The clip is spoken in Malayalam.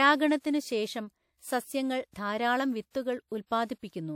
പരാഗണത്തിനു ശേഷം സസ്യങ്ങൾ ധാരാളം വിത്തുകൾ ഉത്പാദിപ്പിക്കുന്നു.